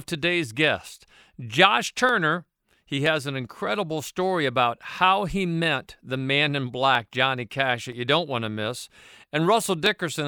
today's guests. Josh Turner, he has an incredible story about how he met the man in black, Johnny Cash, that you don't want to miss. And Russell Dickerson